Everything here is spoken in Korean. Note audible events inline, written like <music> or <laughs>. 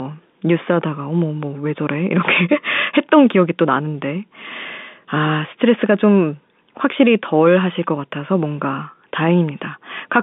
뉴스 하다가 어머 어머 왜 저래 이렇게 <laughs> 했던 기억이 또 나는데 아 스트레스가 좀 확실히 덜 하실 것 같아서 뭔가 다행입니다.